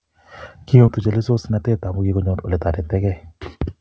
Kikongeringitu chelososnatet amui kikoyor oletoretekei